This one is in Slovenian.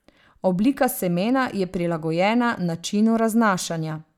Oblika semena je prilagojena načinu raznašanja.